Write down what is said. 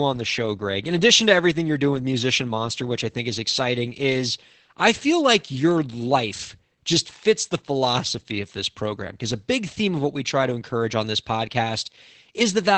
on the show, Greg. In addition to everything you're doing with Musician Monster, which I think is exciting, is I feel like your life just fits the philosophy of this program because a big theme of what we try to encourage on this podcast is the